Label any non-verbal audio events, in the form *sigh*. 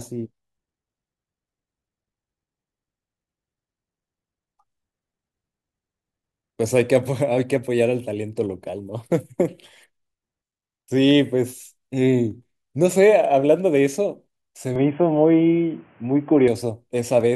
sí. Pues hay que, apo- *laughs* hay que apoyar al talento local, ¿no? *laughs* Sí, pues, eh, no sé, hablando de eso, se me hizo muy, muy curioso esa vez